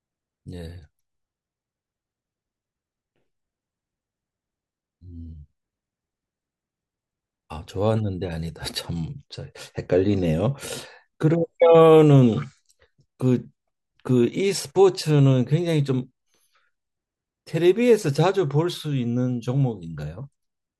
예. 음, 아, 좋았는데 아니다. 참, 저 헷갈리네요. 그러면은 그, 그 이 스포츠는 굉장히 좀 텔레비에서 자주 볼 수 있는 종목인가요?